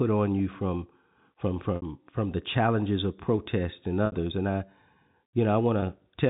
on you from from from from the challenges of protest and others and I you know I want to tell